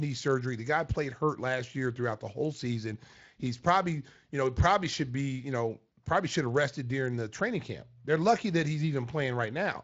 knee surgery. The guy played hurt last year throughout the whole season. He's probably, you know, probably should be, you know, probably should have rested during the training camp. They're lucky that he's even playing right now.